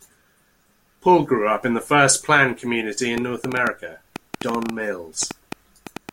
Paul grew up in the first planned community in North America, Don Mills.